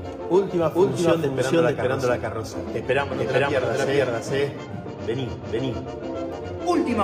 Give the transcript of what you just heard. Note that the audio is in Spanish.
Última función de Esperando la Carroza. Te esperamos, no te la pierdas, ¿eh? Vení